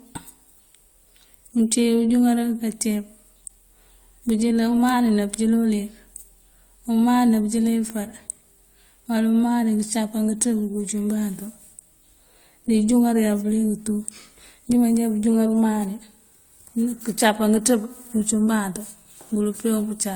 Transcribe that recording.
uncíi bëënjúŋar káaceep, bëënjilan umani, ná bëënjilan uliyëk, umani na bëënjilan ifar; wala umani këëncáapan ngëţëb këëwuc umbantú. Di ínjúŋáarëyan bëliyënk tu, inji manjábu júŋar umani këëncáapan ngëţëb këëwuc umbantú, bul peebun pëëcar.